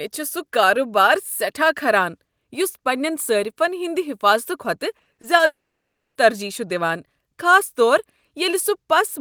مےٚ چھ سُہ کاربار سیٹھاہ کھران یُس پنٛنین صارفن ہٕنٛد حفاظت کھوتہٕ زیادٕ ترجیح چھ دوان، خاص طور ییٚلہ سُہ پس